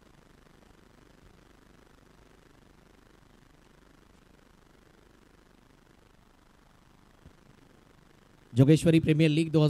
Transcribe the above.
Jogeshwari premier league